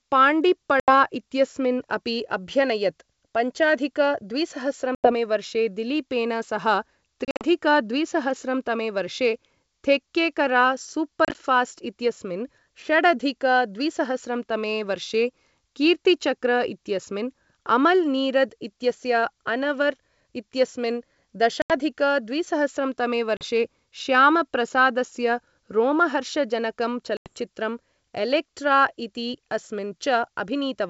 पाण्डिप्पडा इत्यस्मिन् अपि अभ्यनयत्, पञ्चाधिक द्विसहस्रं तमे वर्षे दिलीपेन सह, त्र्यधिक द्विसहस्रं तमे वर्षे थेक्केकरा सूपर् फ़ास्ट् इत्यस्मिन्, षडधिक द्विसहस्रं तमे वर्षे कीर्तिचक्र इत्यस्मिन्, अमल् नीरद् इत्यस्य अनवर् इत्यस्मिन्, दशाधिक द्विसहस्रं तमे वर्षे श्यामप्रसादस्य रोमहर्षजनकं चलच्चित्रम् एलेक्ट्रा इति अस्मिन् च अभिनीतवान्।